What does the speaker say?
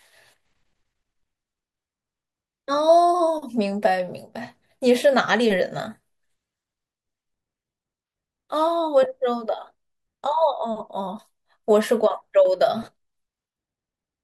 哦，明白明白。你是哪里人呢、哦，温州的。哦哦，我是广州的，